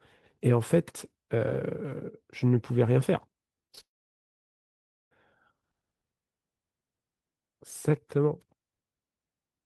Et en fait, euh, je ne pouvais rien faire. Parce exactement.